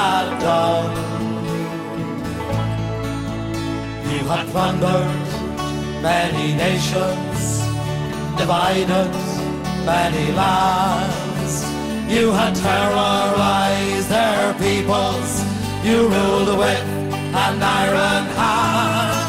had done, you had plundered many nations, divided many lands. You had terrorized their peoples. You ruled with an iron hand.